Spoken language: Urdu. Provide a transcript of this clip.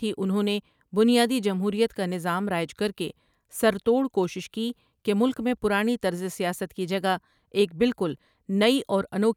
ہی انہوں نے بنیادی جمہوریت کا نظام رائج کر کے سر توڑ کوشش کی کہ ملک میں پرانی طرز سیاست کی جگہ ایک بالکل نئی اور انوکھی